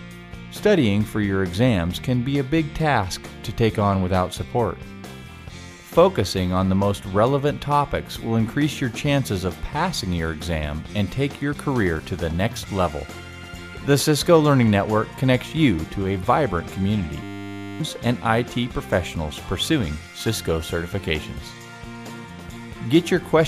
Studying for your exams can be a big task to take on without support. Focusing on the most relevant topics will increase your chances of passing your exam and take your career to the next level. The Cisco Learning Network connects you to a vibrant community students and IT professionals pursuing Cisco certifications. Get your